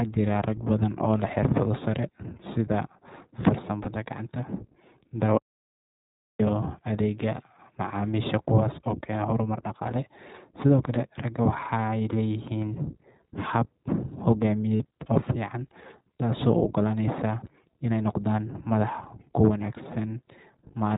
jira rabg badhan oo leh xirfadho sare leh sidha sanbadha gacanta darewal iyo adheg yadha macamisha kuwas okena horrmar daqale sidhokale raga waxey leyihin hab hogamiyed oo fican tqso uu ogalanesa iney noqdhan madhax kuwa wanagsan